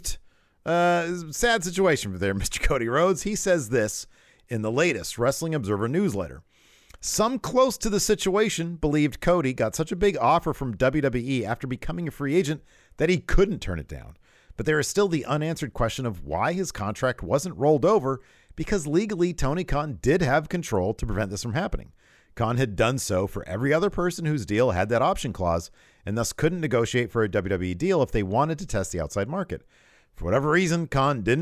uh, sad situation for there, Mr. Cody Rhodes. He says this in the latest Wrestling Observer newsletter. Some close to the situation believed Cody got such a big offer from WWE after becoming a free agent that he couldn't turn it down. But there is still the unanswered question of why his contract wasn't rolled over because legally Tony Khan did have control to prevent this from happening. Khan had done so for every other person whose deal had that option clause and thus couldn't negotiate for a WWE deal if they wanted to test the outside market. For whatever reason, Khan didn't